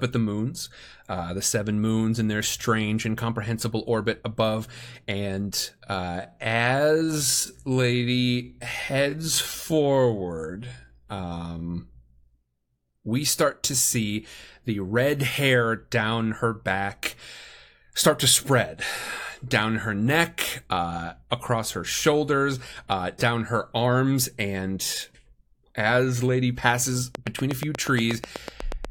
at the moons, uh, the seven moons in their strange, incomprehensible orbit above. And uh, as Lady heads forward, um, we start to see the red hair down her back start to spread down her neck, uh, across her shoulders, uh, down her arms, and as Lady passes between a few trees, Suddenly, there is a sizable